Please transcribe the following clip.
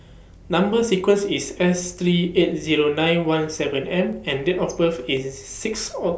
Number sequence IS S three eight Zero nine one seven M and Date of birth IS six